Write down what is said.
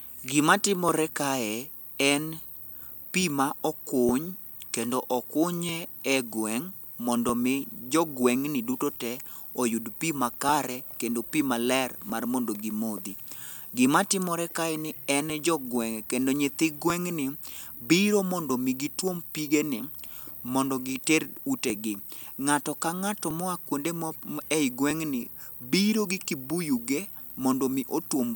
Gima timore kae en pi ma okuny kendo okunye e gweng' mondo mi jogweng' duto te oyud pi makare kendo pi maler mar mondo gimodhi. Gima timore kaeni en ni jo gweng' kendo nyithi gweng'ni biro mondo mi gituom pigeni mondo giter utegi. Ng'ato ka ng'ato moa kuonde e gweng'ni biro gi kibuyu ge mondo mi otuom